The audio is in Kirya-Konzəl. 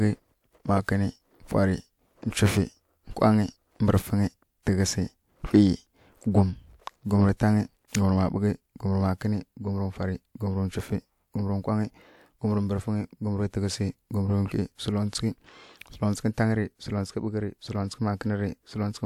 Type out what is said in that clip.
makǝni mfwari nchwufi nkwangyi bǝrfǝngyi tǝghǝsi wkli gwum gwumn rǝ tan gwumrǝ ma ɓughǝ gwumrǝ makǝni gwumrǝ mfwari gwumrǝ nchwufi gwumrǝ nkwangyi gwumrǝ mbǝrfǝngyi gwumrǝ tǝghǝsi gwumrǝ wkli sǝlontwsughi sǝlontswughi tanri sǝlontswughi ɓughǝri sǝlontswughi makǝnri sǝlontswughi